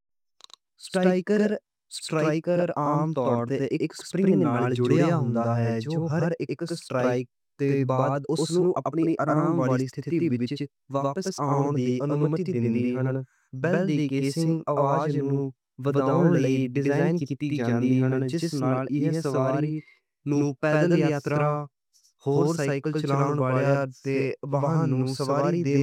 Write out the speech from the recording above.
سٹرائیکر عام طور تے اک سپرنگ نال جوڑیا ہوندا ہے۔ جو ہر اک سٹرائک تے بعد اس نوں اپنی آرام والی ستِتی وچ واپس آؤن دی انومتی دیندا ہے۔ بیل دی کیسِنگ آواز نوں وادھان لئی ڈیزائن کِیتی جاندی ہے۔ جس نال اک سواری نوں پیدل یاترا تے سائیکل چلاؤن والے دے راہ نوں سواری دی